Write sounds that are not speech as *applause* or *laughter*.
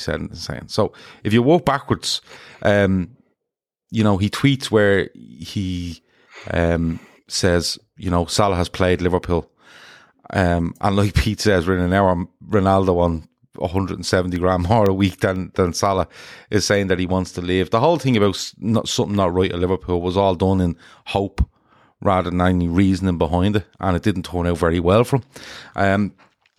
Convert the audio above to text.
said insane. So if you walk backwards, um, you know he tweets where he um, says, you know, Salah has played Liverpool, um, and like *laughs* Pete says, we're in an era Ronaldo on 170 grand more a week than than Salah is saying that he wants to leave. The whole thing about not, something not right at Liverpool was all done in hope rather than any reasoning behind it, and it didn't turn out very well for him. Um,